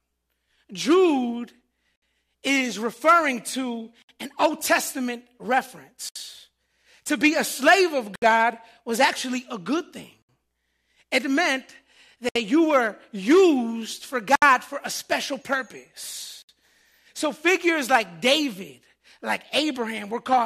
Jude is referring to an Old Testament reference. To be a slave of God was actually a good thing. It meant that you were used for God for a special purpose. So figures like David, like Abraham were called